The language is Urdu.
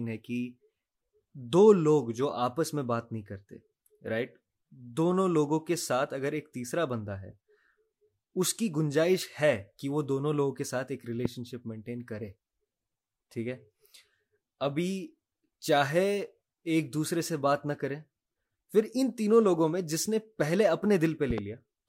ہے کہ دو لوگ جو آپس میں بات نہیں کرتے رائٹ دونوں لوگوں کے ساتھ اگر ایک تیسرا بندہ ہے اس کی گنجائش ہے کہ وہ دونوں لوگوں کے ساتھ ایک ریلیشن شپ مینٹین کرے ٹھیک ہے ابھی چاہے ایک دوسرے سے بات نہ کریں پھر ان تینوں لوگوں میں جس نے پہلے اپنے دل پہ لے لیا